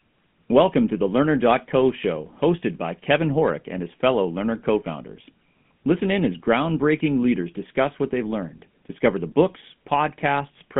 Welcome to the Learner.co show, hosted by Kevin Horick and his fellow Learner co founders. Listen in as groundbreaking leaders discuss what they've learned. Discover the books, podcasts,